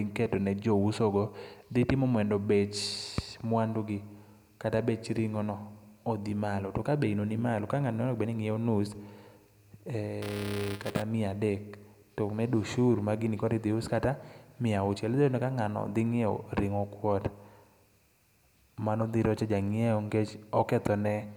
keto ne jo uso go, dhi timo mondo bech mwandu gi, kata bech ring'o no, odhi malo. To ka bei no nimalo, ka ng'ano nonego bedni ng'iewo nus kata mia adek, to medo ushuru ma gini koro idhi us kata miauchiel. Idhi yudo ka ng'ano dhi ng'iewo ring'o kwota, mano dhi rocho jang'iewo nikech oketho ne